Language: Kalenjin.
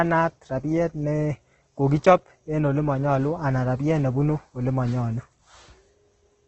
Rabiet ne kokichap en ole manyolu, anan rabiet nebunu ole manyolu.